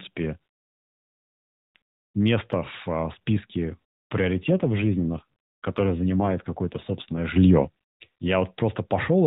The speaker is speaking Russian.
принципе, место в а, списке приоритетов жизненных который занимает какое-то собственное жилье. Я вот просто пошел